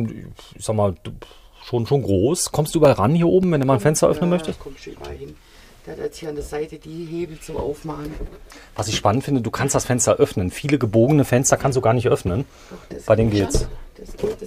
ich sag mal, schon, schon groß. Kommst du überall ran hier oben, wenn du mal ein Fenster öffnen ja, möchtest? Komm schon mal hin werde jetzt hier an der Seite die Hebel zum Aufmachen. Was ich spannend finde, du kannst das Fenster öffnen. Viele gebogene Fenster kannst du gar nicht öffnen. Doch, Bei denen geht's. Das geht, das